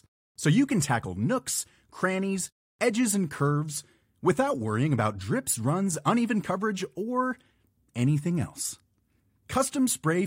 so you can tackle nooks, crannies, edges, and curves without worrying about drips, runs, uneven coverage, or anything else. Custom Spray